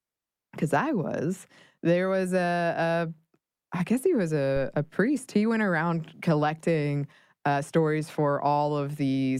because I was. There was a, a I guess he was a, a priest. He went around collecting uh, stories for all of these